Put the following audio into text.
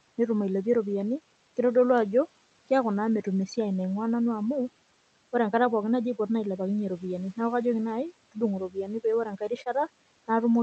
netum ailepie iropiyiani kitodolu ajo keeku naa metum esiai nainguaa nanu amu ore enkata pookin najo aipot nailepakinyie iropiyiani, neeku kajoki naai tudung'o iropiyiani pee ore enkae rishata naatumoki